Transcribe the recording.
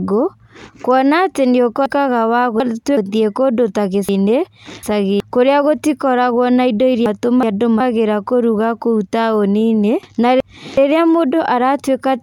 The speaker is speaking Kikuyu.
ngũ, kuona atĩ nĩũko tuĩkaga wa gũthiĩ kũndũ ta gĩcaginĩ, kũrĩa gũtikoragwo na indo iria andũ matũmagĩra kũruga kũu taũninĩ, na rĩrĩa mũndũ aratuĩka